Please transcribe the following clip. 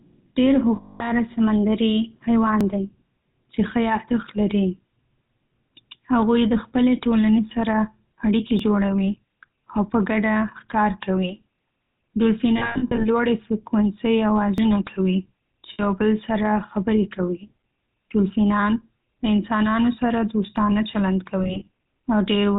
ډېر هوښیار سمندري حیوان دی چې ښه یادښت لري. هغوی د خپلې ټولنې سره اړیکې جوړوي او په ګډه ښکار کوي. ډولفینان د لوړې فریکونسۍ آوازونه کوي چې یو بل سره خبرې کوي. ډولفینان له انسانانو سره دوستانه چلند کوي او ډېر